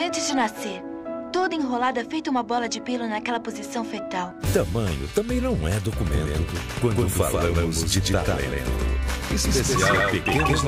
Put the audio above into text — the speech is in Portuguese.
antes de nascer. Toda enrolada, feito uma bola de pelo naquela posição fetal. Tamanho também não é documento quando falamos de talento. Especial Pequenos